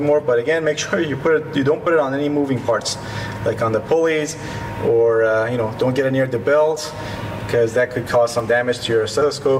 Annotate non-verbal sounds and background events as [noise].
more. But again, make [laughs] sure you put it you don't put it on any moving parts, like on the pulleys, or uh, you know don't get it near the belt because that could cause some damage to your stethoscope